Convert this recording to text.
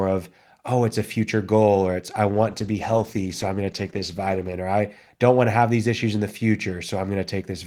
of oh, it's a future goal, or it's I want to be healthy, so I'm going to take this vitamin, or I don't want to have these issues in the future, so I'm going to take this